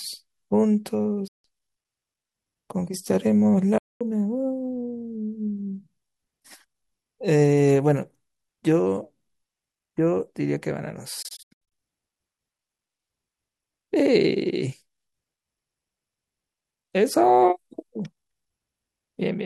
juntos, conquistaremos la luna. uh. Eh, bueno, yo, yo diría que bananos. Eh, eso. Bien, bien,